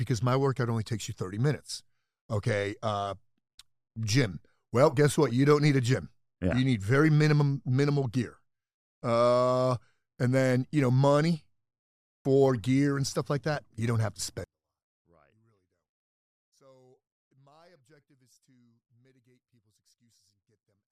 because my workout only takes you 30 minutes. Okay. Uh, gym. Well, guess what? You don't need a gym. Yeah. You need very minimum minimal gear. Uh, and then you know money for gear and stuff like that, you don't have to spend a lot. Right. You really don't. So my objective is to mitigate people's excuses and get them